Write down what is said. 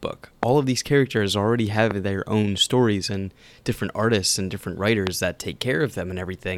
book. All of these characters already have their own stories and different artists and different writers that take care of them and everything.